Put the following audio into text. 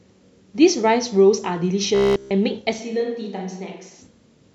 these rice rolls are delicious and make excellent teatime snacks